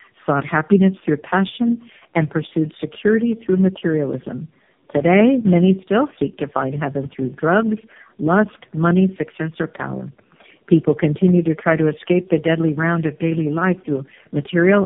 sought happiness through passion, and pursued security through materialism. Today, many still seek to find heaven through drugs, lust, money, success, or power. People continue to try to escape the deadly round of daily life through material